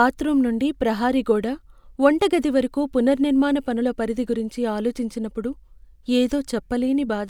Bathroom నుండీ ప్రహరీ గోడ, వంటగది వరకూ పునర్నిర్మాణ పనుల పరిధి గురించి ఆలోచించినప్పుడు, ఏదో చెప్పలేని బాధ!